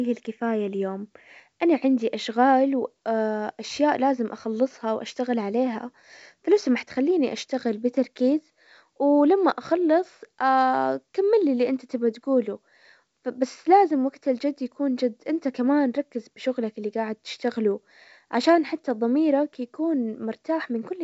الكفاية اليوم. انا عندي اشغال واشياء لازم اخلصها واشتغل عليها، فلو سمحت خليني اشتغل بتركيز، ولما اخلص اه كمل لي اللي انت تبغى تقوله، بس لازم وقت الجد يكون جدز انت كمان ركز بشغلك اللي قاعد تشتغله عشان حتى ضميرك يكون مرتاح من كل